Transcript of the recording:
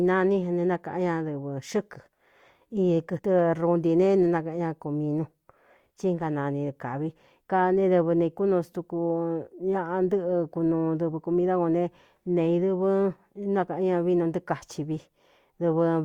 neinainí ne nákaꞌán ña dɨvɨ̄ xɨ́kɨ̄ ii kɨtɨ runtī ne ne nakaꞌan ña kominu tí nga nani dɨ kāvi kaa ne dɨvɨ neīkúnuu stuku ñaꞌa ntɨ́ꞌɨ kunuu dɨvɨ kumi dá go ne nei dɨvɨn nákaꞌan ña vinu ntɨɨ kachi vi dɨvɨ